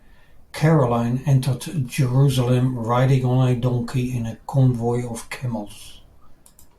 Caroline entered Jerusalem riding on a donkey in a convoy of camels.